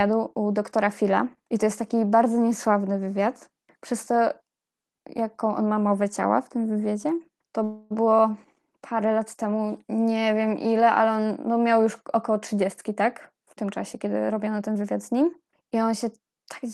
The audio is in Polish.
wywiadu u doktora Phila. I to jest taki bardzo niesławny wywiad. Przez to, jaką on ma mowę ciała w tym wywiadzie, to było parę lat temu, nie wiem ile, ale on no, miał już około trzydziestki, tak? W tym czasie, kiedy robiono ten wywiad z nim. I on się tak